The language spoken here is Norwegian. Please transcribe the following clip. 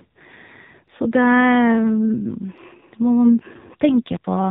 Så det det må man tenke på.